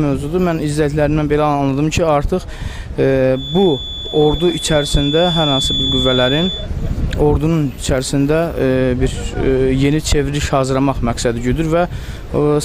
mövzudur. Mən izlədiklərimdən belə anladım ki, artıq e, bu ordu içərisində hər hansı bir qüvvələrin ordunun içərisində e, bir e, yeni çevriliş hazırlamaq məqsədi güdür və e,